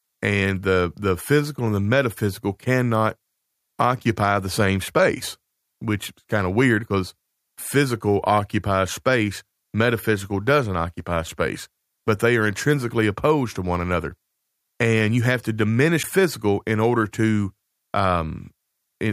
and the the physical and the metaphysical cannot occupy the same space, which is kind of weird because physical occupies space, metaphysical doesn't occupy space, but they are intrinsically opposed to one another. And you have to diminish physical in order to um, in,